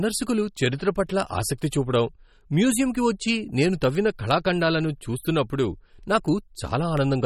సందర్శకులు చరిత్ర పట్ల ఆసక్తి చూపడం, మ్యూజియంకు వచ్చి నేను తవ్విన కళాఖండాలను చూస్తున్నప్పుడు నాకు చాలా ఆనందం